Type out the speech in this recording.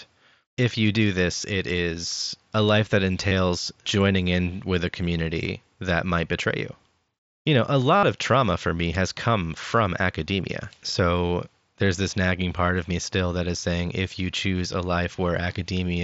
if you do this, it is a life that entails joining in with a community that might betray you. You know, a lot of trauma for me has come from academia. So there's this nagging part of me still that is saying if you choose a life where academia